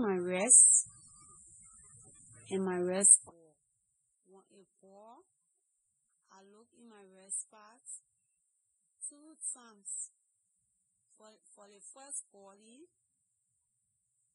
my rice and my rice boil when it boil I look in my rice pot two times for- for ley first boiling